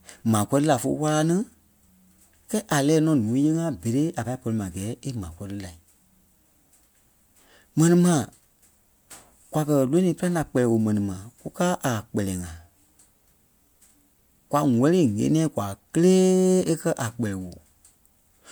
maa kɔ́ri laa fé wala ní kɛɛ a lɛ́ɛ nɔ ǹúui ǹyee-ŋa berei a pâi pɔri ma a gɛɛ maa kɔ̀ri la. Mɛni ma kwa kɛ́ lónoi é pîlaŋ la kpɛlɛɛ woo mɛni ma kúkaa a kpɛlɛɛ-ŋa. Kwa wɛ̀li ɣeniɛi gwaa kélee é kɛ̀ a kpɛlɛɛ woo